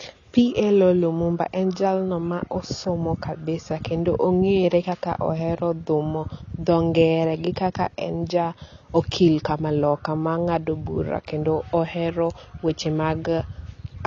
P. L. O. Lumunba en jalno ma osomo kabisa kendo ong'ere kaka ohero dhumo dho ngere gi kaka en ja okil kamaloka ma ng'ado bura kendo ohero weche mag